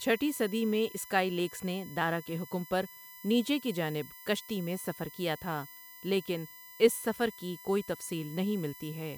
چھٹی صدی میں اسکائی لیکس نے دارا کے حکم پر نیچے کی جانب کشتی میں سفر کیا تھا لیکن اس سٖفر کی کوئی تفصیل نہیں ملتی ہے ۔